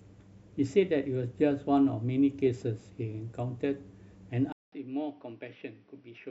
he said that it was just one of many cases he encountered and asked if more compassion could be